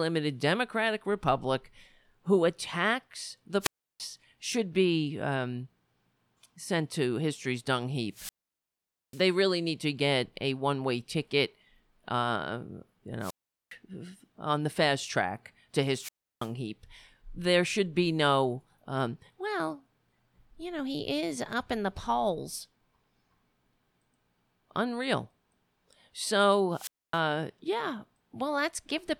limited democratic republic who attacks the press should be um, sent to history's dung heap. they really need to get a one way ticket uh, you know, on the fast track to heap. There should be no, um, well, you know, he is up in the polls. Unreal. So, uh, yeah, well, let's give the